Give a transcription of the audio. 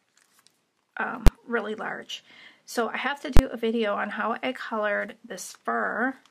um, really large. So I have to do a video on how I colored this fur,